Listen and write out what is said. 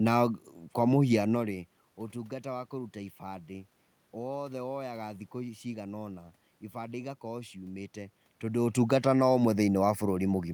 na kwa mũhiano rĩ ũtungata wa kũruta ibande wothe woyaga thikũ cigano na ibande ĩgakorwo ciũmĩte tondũ ũtungata nĩ ũmwe thĩiniĩ wa bũrũri mũgima